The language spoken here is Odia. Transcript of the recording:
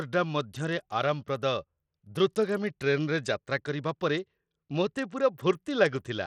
ମଧ୍ୟରେ ଆରାମପ୍ରଦ, ଦ୍ରୁତଗାମୀ ଟ୍ରେନରେ ଯାତ୍ରା କରିବା ପରେ ମୋତେ ପୂରା ଫୁର୍ତ୍ତି ଲାଗୁଥିଲା।